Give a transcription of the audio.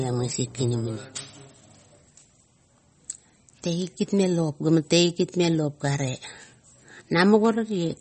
malang misik inimoniap. tegit git meng lop gaman tegit git meng lop gare namuk ara